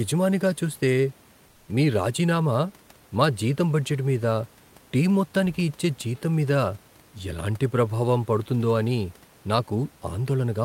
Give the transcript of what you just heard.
యజమానిగా చూస్తే, మీ రాజీనామా మా జీతం బడ్జెట్ మీద, టీమ్ మొత్తానికి ఇచ్చే జీతం మీద ఎలాంటి ప్రభావం పడుతుందో అని నాకు ఆందోళనగా